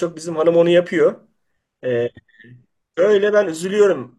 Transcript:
çok bizim hanım onu yapıyor. E, öyle ben üzülüyorum